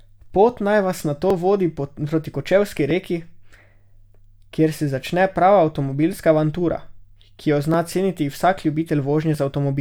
Pot naj vas nato vodi proti Kočevski reki, kjer se začne prava avtomobilska avantura, ki jo zna ceniti vsak ljubitelj vožnje z avtomobilom.